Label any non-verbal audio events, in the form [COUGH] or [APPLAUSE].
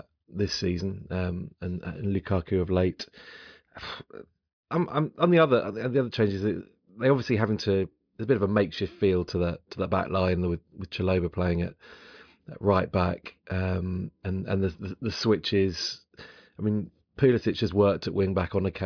this season. Um, and, and, Lukaku of late. [SIGHS] I'm, I'm, on the other uh, the other changes. They obviously having to. There's a bit of a makeshift feel to that to that back line with with Chalobah playing it right back, um, and and the, the, the switches. I mean, Pulisic has worked at wing back on